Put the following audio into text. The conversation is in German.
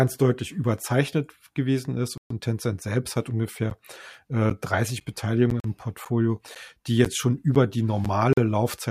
ganz deutlich überzeichnet gewesen ist und Tencent selbst hat ungefähr äh, 30 Beteiligungen im Portfolio, die jetzt schon über die normale Laufzeit